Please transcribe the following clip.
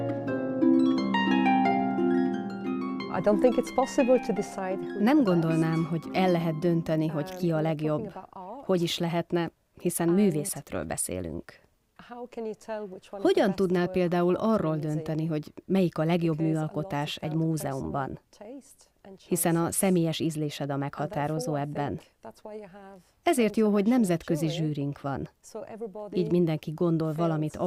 Nem gondolnám, hogy el lehet dönteni, hogy ki a legjobb. Hogy is lehetne, hiszen művészetről beszélünk. Hogyan tudnál például arról dönteni, hogy melyik a legjobb műalkotás egy múzeumban? Hiszen a személyes ízlésed a meghatározó ebben. Ezért jó, hogy nemzetközi zsűrink van. Így mindenki gondol valamit